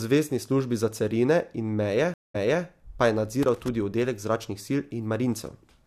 zvezni službi za carine in meje pa je nadziral tudi oddelek zračnih sil in marincev.